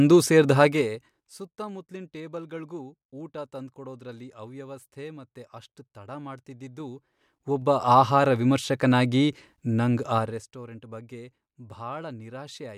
ನಂದೂ ಸೇರ್ದ್ಹಾಗೆ ಸುತ್ತಮುತ್ಲಿನ್ ಟೇಬಲ್ಗಳ್ಗೂ ಊಟ ತಂದ್ಕೊಡೋದ್ರಲ್ಲಿ ಅವ್ಯವಸ್ಥೆ ಮತ್ತೆ ಅಷ್ಟ್ ತಡ ಮಾಡ್ತಿದ್ದಿದ್ದು, ಒಬ್ಬ ಆಹಾರ ವಿಮರ್ಶಕನಾಗಿ ನಂಗ್ ಆ ರೆಸ್ಟೋರೆಂಟ್ ಬಗ್ಗೆ ಭಾಳ ನಿರಾಶೆ